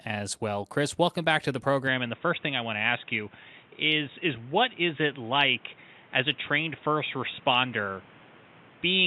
as well. Chris, welcome back to the program. And the first thing I want to ask you is is what is it like as a trained first responder being out